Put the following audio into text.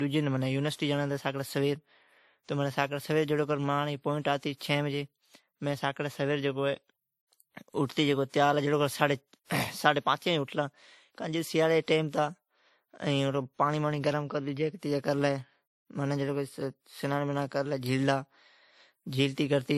ڈجی ڈن منین یونیورسٹی جاڑین ھوی ساکڑی سویر ئونیسٹیم ائین مانجی پوئینٹ آتی ساکڑی سویر چھین بجی۔ ائین مین اوٹھلا ساڈھی پانچین بجی سیاڑی جا ٹائیم ھتا مین پاڑین باڑین گرم کرلی جھیللا سنان بنان کرلا ائین